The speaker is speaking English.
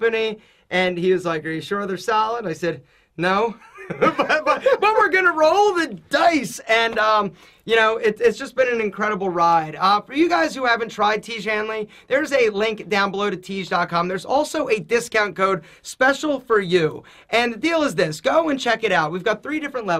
company. And he was like, are you sure they're solid? I said, no. but, but, but, we're gonna roll the dice, and um, you know, it, it's just been an incredible ride. Uh, for you guys who haven't tried Tiege Hanley, there's a link down below to Tiege.com. There's also a discount code special for you, and the deal is this: go and check it out. We've got three different